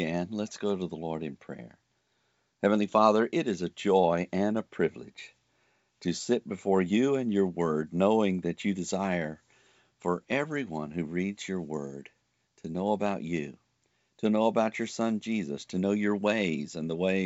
begin, let's go to the Lord in prayer. Heavenly Father, it is a joy and a privilege to sit before you and your Word, knowing that you desire for everyone who reads your Word to know about you, to know about your Son Jesus, to know your ways and the ways